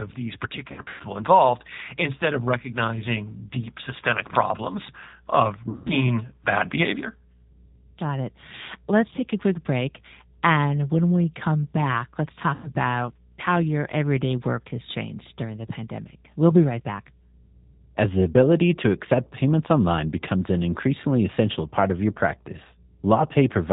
of these particular people involved instead of recognizing deep systemic problems of routine bad behavior. Got it. Let's take a quick break. And when we come back, let's talk about how your everyday work has changed during the pandemic. We'll be right back. As the ability to accept payments online becomes an increasingly essential part of your practice, LawPay